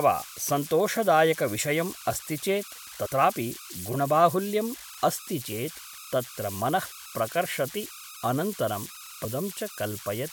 सन्तोषदायकविषयम् अस्ति चेत् तत्रापि गुणबाहुल्यम् अस्ति चेत् तत्र मनः प्रकर्षति अनन्तरं प्रमोदं च कल्पयति